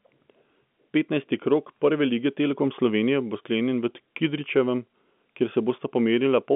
Petnajsti krog Prve lige Telekom Slovenije bo sklenjen v Kidričevem, kjer se bosta pomerila